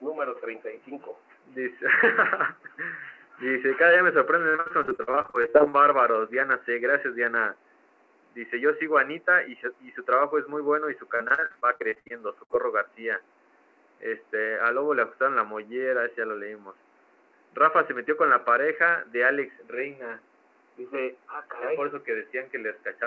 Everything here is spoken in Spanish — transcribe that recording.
número 35. Dice, dice, cada día me sorprenden más con su trabajo, están bárbaros, Diana C. Gracias, Diana. Dice, yo sigo a Anita y, y su trabajo es muy bueno y su canal va creciendo, Socorro García. Este, a Lobo le ajustaron la mollera, ese ya lo leímos. Rafa se metió con la pareja de Alex Reina. Dice, ah, caray. Es por eso que decían que les cacharon